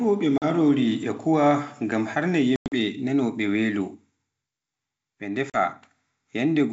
defoɓe marori e kuuwa ngam harnaa yimɓe nanooɓe welo, ɓe ndefa yanndego